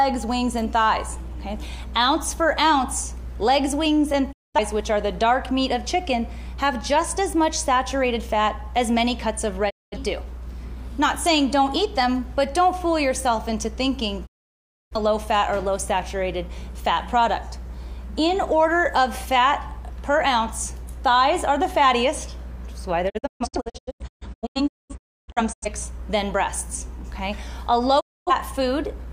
legs, wings, and thighs. Okay. Ounce for ounce, legs, wings, and thighs, which are the dark meat of chicken, have just as much saturated fat as many cuts of red do. Not saying don't eat them, but don't fool yourself into thinking a low fat or low saturated fat product. In order of fat per ounce, thighs are the fattiest, which is why they're the most delicious, wings, then drumsticks, then breasts. Okay? A low fat food